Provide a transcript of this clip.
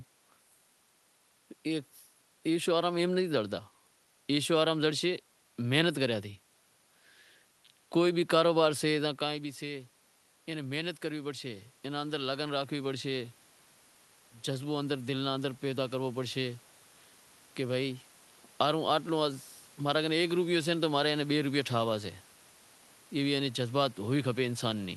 عیش آرام ایم نئیں زڑتا عیش آرام زڑشے محنت کریانتے، کوئی بھی کاروبار سے یا کائی بھی سے محنت کرنڑی پڑشے، اینا اندر لگن راکھنڑو پڑشے جذبو تناں اندر پیدا کرنڑو پڑشے، کہ بھائی میں کن ایک روپیو سے تو میں ناں بئے روپیا ٹھاونڑا سے ای جذبات ہونڑ کھپے انسان میں